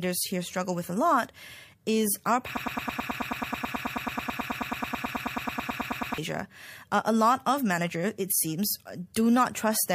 leaders here struggle with a lot is our power Malaysia. Uh, a lot of managers, it seems, do not trust their